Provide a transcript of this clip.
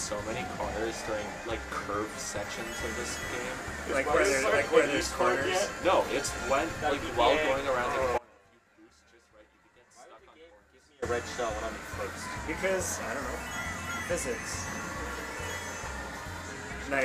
so many cars during like curved sections of this game. Like where, there's, like where there's corners. No, it's when That'd like while going around oh. the corner, a red shell when I'm close. Because I don't know physics.